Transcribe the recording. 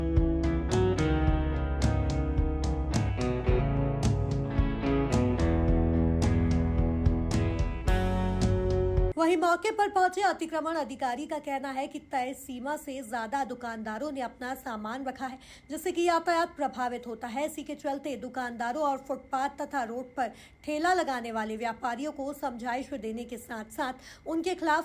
वहीं मौके पर पहुंचे अतिक्रमण अधिकारी का कहना है कि तय सीमा से ज्यादा दुकानदारों ने अपना सामान रखा है जिससे कि यातायात प्रभावित होता है इसी के चलते दुकानदारों और फुटपाथ तथा रोड पर ठेला लगाने वाले व्यापारियों को समझाइश देने के साथ साथ उनके खिलाफ